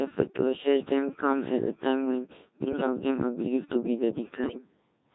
effort to assess them comes at A time when many of them are believed to be in decline